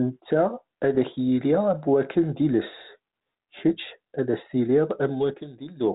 Netta ad k-yili am wakken d iles, kečč ad s-tiliḍ am wakken d Illu.